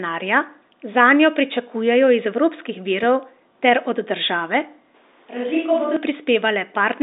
denarja zanjo pričakujejo iz evropskih virov ter od države, razliko bodo prispevale